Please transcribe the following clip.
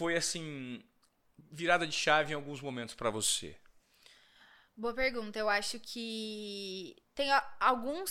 foi assim virada de chave em alguns momentos para você? Boa pergunta. Eu acho que tem alguns